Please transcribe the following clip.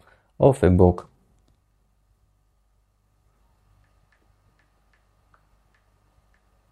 of a book.